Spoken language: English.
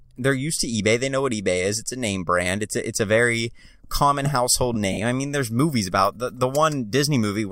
they're used to eBay. They know what eBay is. It's a name brand. It's a, it's a very common household name. I mean, there's movies about the the one Disney movie